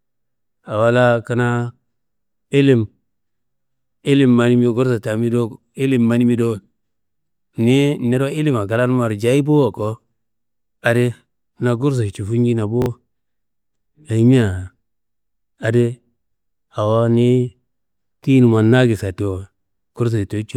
awola kanaaa ilim ilim manimi gursu tamidowo ilim manimidowo, niro ilimma klanumaro jei bo ko adi na gursuyi cifu njina bo. Ayimia adi awo niyi, tiyinuman nakissa tiwo gursuyi tuwi